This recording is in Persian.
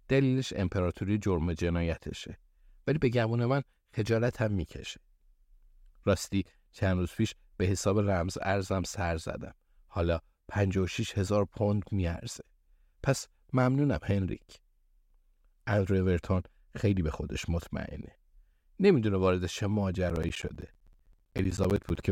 دلیلش امپراتوری جرم جنایتشه ولی به گمون من خجالت هم میکشه راستی چند روز پیش به حساب رمز ارزم سر زدم حالا 56 هزار پوند میارزه پس ممنونم هنریک اندرو ورتون خیلی به خودش مطمئنه نمیدونه وارد چه ماجرایی شده الیزابت بود که